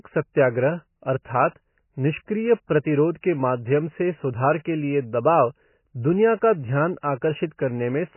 सत्याग्रह अर्थात् "निष्क्रिय प्रतिरोध के माध्यम से सुधार के लिए दबाव", दुनिया का ध्यान आकर्षित करने में